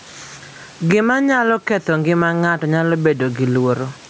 Gima nyalo ketho ngima ng’ato nyalo bedo gi luoro.